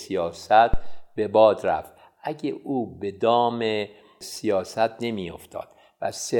سیاست به باد رفت اگه او به دام سیاست نمی افتاد و